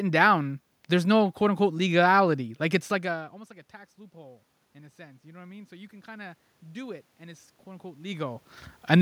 down, there's no quote unquote legality. Like it's like a almost like a tax loophole in a sense. You know what I mean? So you can kind of do it, and it's quote unquote legal. And